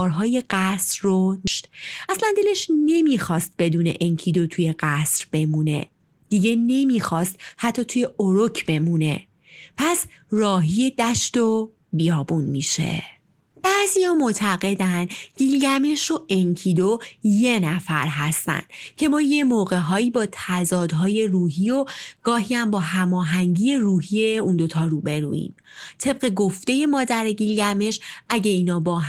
قصر رو نداشت اصلا دلش نمیخواست بدون انکیدو توی قصر بمونه دیگه نمیخواست حتی توی اروک بمونه پس راهی دشت و بیابون میشه ها معتقدن گیلگمش و انکیدو یه نفر هستن که ما یه موقع هایی با تضادهای روحی و گاهی هم با هماهنگی روحی اون دوتا روبرویم طبق گفته مادر گیلگمش اگه اینا با